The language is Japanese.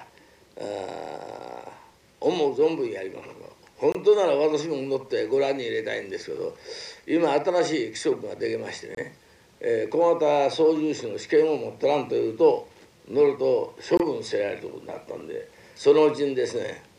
思う存分やります本当なら私も戻ってご覧に入れたいんですけど今新しい規則ができましてね、えー、小型操縦士の試験を持ってらんというと乗ると処分せられることになったんでそのうちにですね、